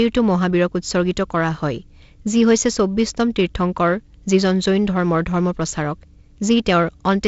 মন্দিৰটো মহাবীৰক উৎসৰ্গিত কৰা হয় যি হৈছে চৌব্বিছতম তীৰ্থংকৰ যি হৈছে জৈন ধৰ্মৰ ধৰ্মপ্ৰচাৰক যি তেওঁৰ